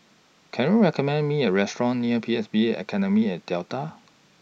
Can YOU recommend Me A Restaurant near P S B Academy At Delta